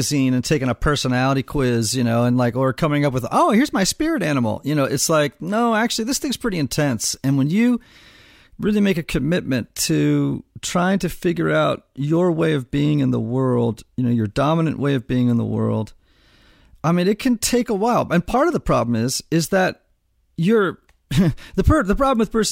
and taking a personality quiz, you know, and like, or coming up with, oh, here's my spirit animal. You know, it's like, no, actually, this thing's pretty intense. And when you really make a commitment to trying to figure out your way of being in the world, you know, your dominant way of being in the world, I mean, it can take a while. And part of the problem is, is that you're, the, per- the problem with